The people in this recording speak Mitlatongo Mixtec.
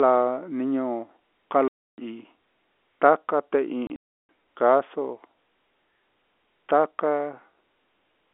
laa niño kala'ai taka, té i'ni kaaso, taka